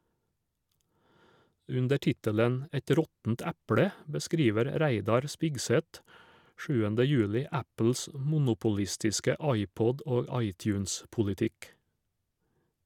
Under tittelen "Et råttent eple" beskriver Reidar Spigseth 7. juli Apples monopolistiske iPod- og iTunes-politikk.